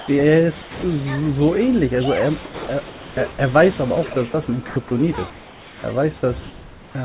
der ist so ähnlich. Also er, er, er, weiß aber auch, dass das mein Kryptonit ist. Er weiß, dass